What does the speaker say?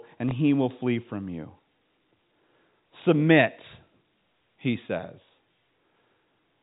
and he will flee from you. Submit, he says.